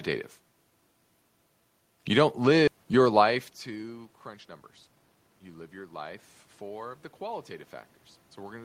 quantitative. You don't live your life to crunch numbers. You live your life for the qualitative factors. So, we're going